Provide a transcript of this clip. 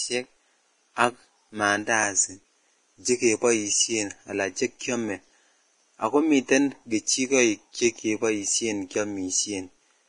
ak mandazi chekiboishen ala chekyomeak komiten kejikoik chekiboishen kyomishen